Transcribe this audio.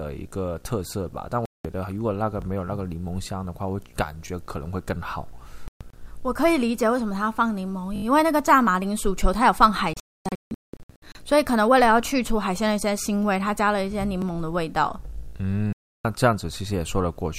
的一个特色吧。但我得如果那个没有那个柠檬香的话，我感觉可能会更好。我可以理解为什么他要放柠檬，因为那个炸马铃薯球它有放海鲜在里面，所以可能为了要去除海鲜的一些腥味，它加了一些柠檬的味道。嗯，那这样子其实也说得过